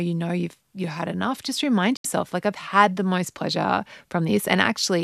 you know you've you had enough just remind yourself like i've had the most pleasure from this and actually